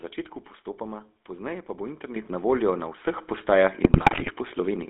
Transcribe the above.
začetku postopoma, pozneje pa bo internet na voljo na vseh postajah in vlakih po Sloveniji.